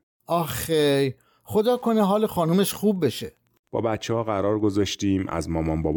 آخه خدا کنه حال خانومش خوب بشه با بچه ها قرار گذاشتیم از مامان